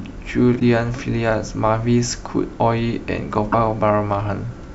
Chew Lian Phyllis Mavis Khoo Oei and Gopal